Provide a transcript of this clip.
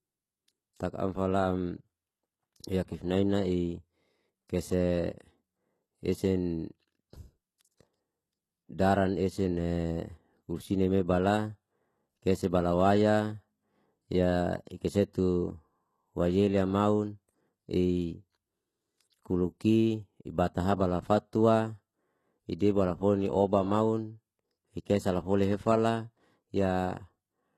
Tak am falam yakif nai- nae kese esen daran esen'ne fusine ebala, ese balawaya ya ikesetu wayele amaun, ei kuluki ibatha bala fatuwa, ide bala foli oba maun, ike salafoili efela, ya